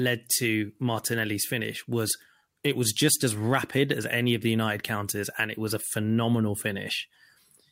led to Martinelli's finish was it was just as rapid as any of the United counters, and it was a phenomenal finish.